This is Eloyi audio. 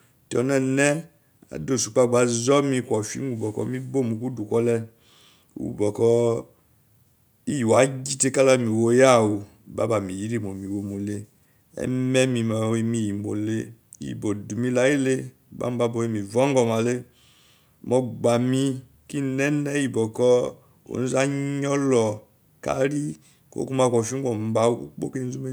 adausukpo gá gba zome kwfi ngo fo ngu me bomo kudukale iye wagite kala me woi awu gba ba miyi mewomolé emene maa iyibokou udume layi le gba meuba ba oyime layi le gba mnba ba oyime vangoma le mogbame ogun bawu ko kari kekpo kanzomeso